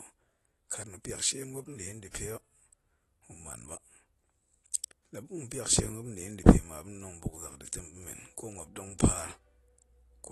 kat ma̱piak shie muop nɗe nda̱pe ho, ma̱ man ba, la ba̱ ma̱piak shie muop nde nda̱pe ma muop ɗin tong buk zak da̱ tem pa̱ men ko muop tong paar ko